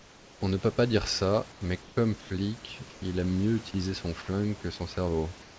On ne peut pas dire ça, mais comme flic il aime mieux utiliser son flingue que son cerveau